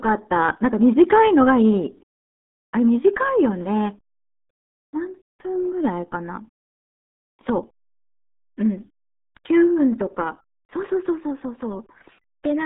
かった。なんか短いのがいい。あれ、短いよね。何分ぐらいかな。そう、うん、9分とか。そうそうそうそうそうそう。で、な